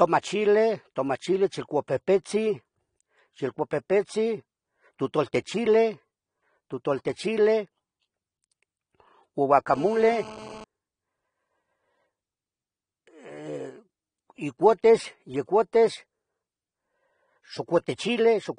Tomachile, tomachile chicopetetzin, chicopetetzin, totoltechileh, totoltechileh oguacamoleh. igotex, igotex, xocotechile,